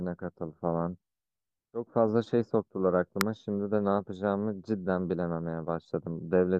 katıl falan. Çok fazla şey soktular aklıma. Şimdi de ne yapacağımı cidden bilememeye başladım. Devlete